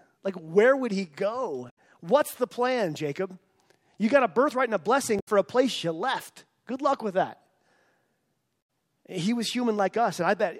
Like, where would he go? What's the plan, Jacob? You got a birthright and a blessing for a place you left. Good luck with that. He was human like us, and I bet,